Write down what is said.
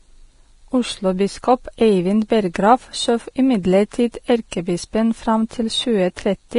Oslobiskop Eivind Berggrav skjøv imidlertid erkebispen fram til 2030.